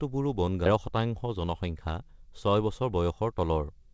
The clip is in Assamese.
বন ১৩% জনসংখ্যা ৬ বছৰ বয়সৰ তলৰ।